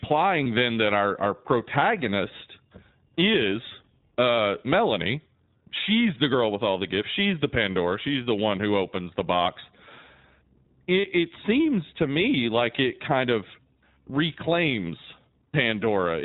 implying then that our our protagonist is uh, Melanie. She's the girl with all the gifts. She's the Pandora. She's the one who opens the box it, it seems to me like it kind of reclaims Pandora